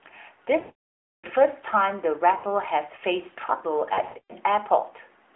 this first time the rapper has faced trouble at an airport